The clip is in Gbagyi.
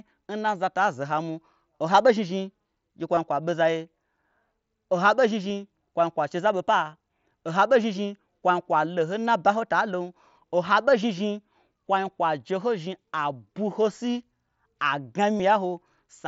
nna zata zohamum ohaɓo zhnizhni gye kwa zhni kwa ɓezaye. oho'a ɓo zhnizhni gye kwa zhni kwa cheza ɓopa. oho'aɓo zhnizhni kwa zhni kwa lo nhoi nna ɓa n hota lon. O ha ɓo zhni zhni kwa zhni kwa jehozhni abwu hosi agnamyi'a nho